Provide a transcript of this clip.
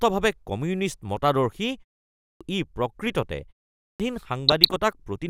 communist মতাদৰ্শী ই প্ৰকৃততে স্বাধীন সাংবাদিকতাক